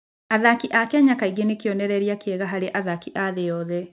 Athaki a Kenya kaingĩ nĩ kĩonereria kĩega harĩ athaki a thĩ yothe.